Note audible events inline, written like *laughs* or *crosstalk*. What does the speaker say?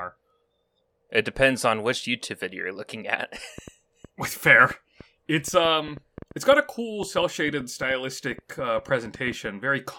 R. It depends on which YouTube video you're looking at. *laughs* Fair. It's um it's got a cool cell shaded stylistic uh, presentation, very